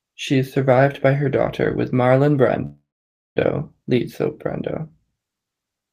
She is survived by her daughter with Marlon Brando, Lisa Brando.